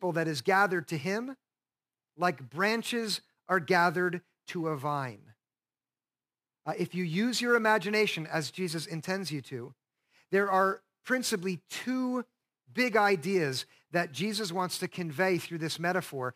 that is gathered to him like branches are gathered to a vine. Uh, if you use your imagination as Jesus intends you to, there are principally two big ideas that Jesus wants to convey through this metaphor.